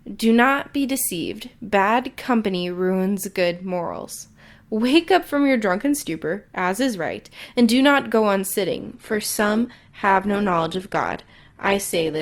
Do not be deceived. Bad company ruins good morals. Wake up from your drunken stupor, as is right, and do not go on sitting, for some have no knowledge of God. I say